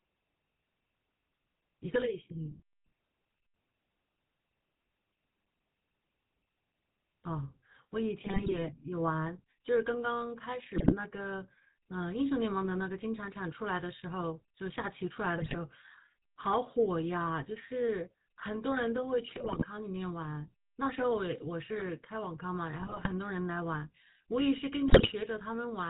一个类型。哦，我以前也也玩，就是刚刚开始那个，嗯、英雄联盟的那个金铲铲出来的时候，就下棋出来的时候，好火呀！就是很多人都会去网咖里面玩。那时候我也我是开网咖嘛，然后很多人来玩，我也是跟着学着他们玩，